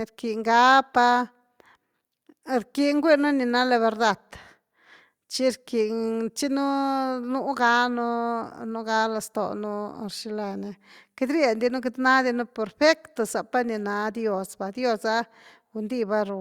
rquiñ gapa rquiñ guiu ni na laverdad chi rquiñ, chi nú ganu núga laztonu, xilani, queity riendinu, queity nadi nú perfecto zapa ni na dios va, dios ah gundiva